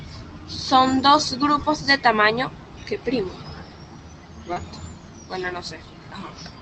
dos grupos de tamaño q primo.